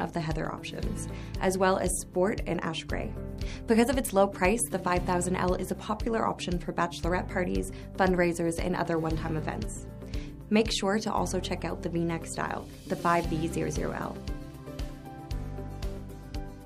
of the heather options, as well as sport and ash gray. Because of its low price, the 5000L is a popular option for bachelorette parties, fundraisers, and other one-time events. Make sure to also check out the V-neck style, the 5V00L.